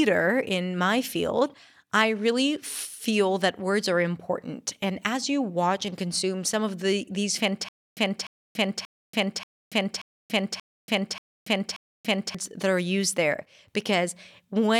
in my field, I really feel that words are important. And as you watch and consume some of the, these fantastically, words that are used there because when